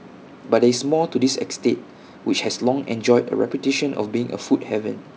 but there is more to this estate which has long enjoyed A reputation of being A food haven